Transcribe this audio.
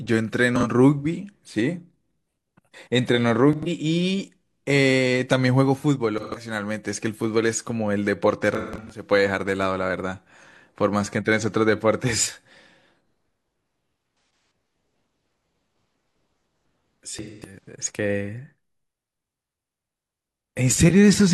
yo entreno rugby, ¿sí? Entreno rugby y eh, también juego fútbol ocasionalmente. Es que el fútbol es como el deporte rey, no se puede dejar de lado, la verdad. Por más que entrenes otros deportes. Sí, eh, es que... ¿En serio eres socio